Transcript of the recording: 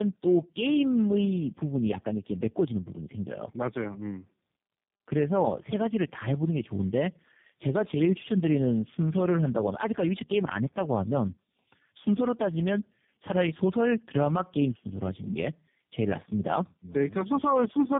또 게임의 부분이 약간 이렇게 메꿔지는 부분이 생겨요. 맞아요. 음. 그래서 세 가지를 다 해보는 게 좋은데 제가 제일 추천드리는 순서를 한다고 하면 아직까지 위쳐 게임을 안 했다고 하면 순서로 따지면 차라리 소설, 드라마, 게임 순서로 하시는 게 제일 낫습니다. 네, 그러니까 소설 순서를